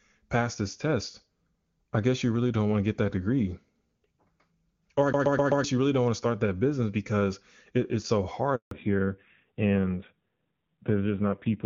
pass this test. I guess you really don't want to get that degree. Or I guess you really don't want to start that business because it, it's so hard out here and there's just not